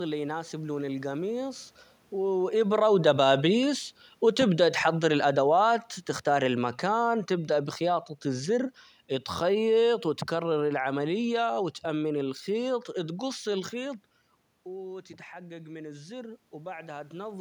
اللي يناسب لون القميص ،-و-وإبرة، ودبابيس، وتبدأ تحضر الأدوات تختار المكان، تبدأ بخياطة الزر ، اتخيط ، وتكرر العملية ،وتأمن الخيط، اتقص الخيط ،-و-وتتحقق من الزر وبعدها تنظف